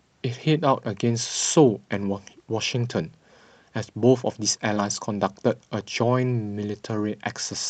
it hit out against Seoul and what Washington as both of these allies conducted a joint military